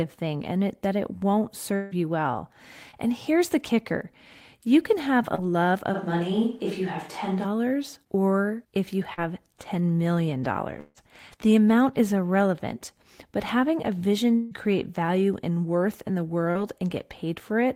thing and it, that it won't serve you well. And here's the kicker you can have a love of money if you have $10 or if you have $10 million. The amount is irrelevant. But having a vision create value and worth in the world and get paid for it,